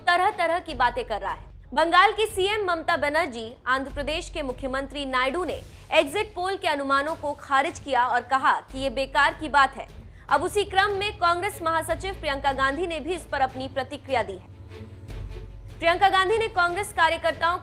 तरह तरह की बातें कर रहा है बंगाल की सीएम ममता बनर्जी आंध्र प्रदेश के मुख्यमंत्री नायडू ने एग्जिट पोल के अनुमानों को खारिज किया और कहा कि ये बेकार की बात है अब उसी क्रम में कांग्रेस महासचिव प्रियंका गांधी ने भी इस पर अपनी प्रतिक्रिया दी है प्रियंका गांधी ने कांग्रेस कार्यकर्ताओं